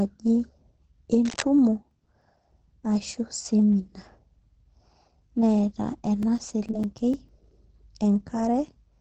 enkaji entumu ashu seminar. Neeta ena selenkei enkare